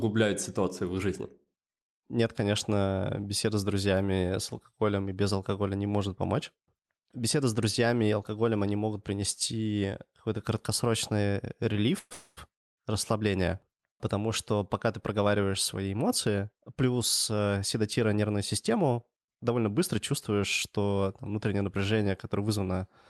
усугубляет ситуацию в их жизни. Нет, конечно, беседа с друзьями, с алкоголем и без алкоголя не может помочь. Беседа с друзьями и алкоголем, они могут принести какой-то краткосрочный релиф, расслабление, потому что пока ты проговариваешь свои эмоции, плюс э, седатируя нервную систему, довольно быстро чувствуешь, что там, внутреннее напряжение, которое вызвано